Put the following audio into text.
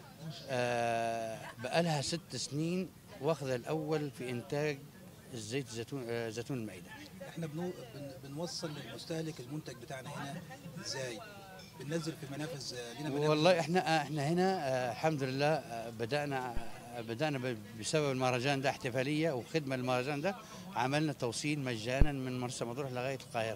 آه، بقى لها ست سنين واخذه الاول في انتاج الزيت زيتون آه، زيتون المائده احنا بنو... بنوصل للمستهلك المنتج بتاعنا هنا ازاي بننزل في منافذ آه، لنا منافذ والله احنا احنا هنا الحمد لله بدانا بدانا بسبب المهرجان ده احتفاليه وخدمه المهرجان ده عملنا توصيل مجانا من مرسى مطروح لغايه القاهره